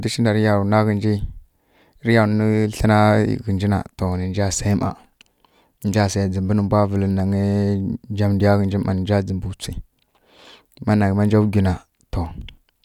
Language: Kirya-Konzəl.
shi narǝya wna ghǝnji rǝya wni tlǝna ghǝnji na to ninja se ˈma nǝnja se dzǝmbi nǝ mbwa vǝlǝ nangai njamdiya ghǝnji ˈma nǝnja dzǝmbǝ wtsi mana manja wgi na to